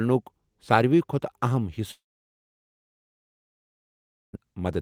میلنُک ساروی کھۄتہٕ اہم حصہٕ مدد